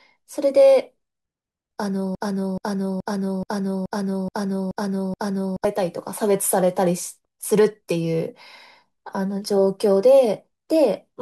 それで、あの、れたりとか差別されたりしするっていう、あの状況で、で、